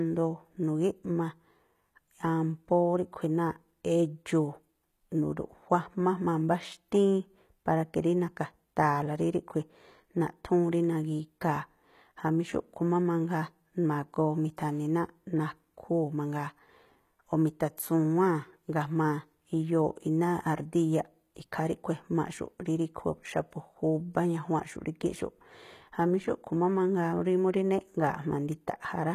nandoo nu̱gíꞌma ampóó ríꞌkhui̱ náa̱ꞌ edxu̱u̱ nuruꞌjua̱jmá jma̱a mbá xtíín para ke rí na̱ka̱taa̱la rí ríꞌkhui̱, naꞌthúún rí nagigaa̱. Jamí xúꞌkhui̱ má mangaa, ma̱goo mi̱tha̱ni̱ náa̱ꞌ nakhúu̱ mangaa o̱ mi̱tha̱tsu̱wáa̱n ga̱jma̱a iyooꞌ iná a̱rdíyaꞌ. Ikhaa ríꞌkhui̱ ejmaꞌxu̱ꞌ rí riꞌkhui o xa̱bu̱ júbá ñajuanꞌxu̱ꞌ rígíꞌ xúꞌ. Jamí xúꞌkhui̱ má mangaa ú rí mú rí jnéꞌnga̱a̱ꞌ jma̱a ndita̱ꞌja̱ rá,